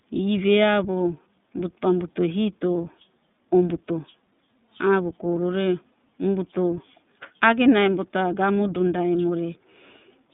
ie ve avo umbuto pambuto hito ombuto avo koro re umbuto agena embo ta gamo donda emo re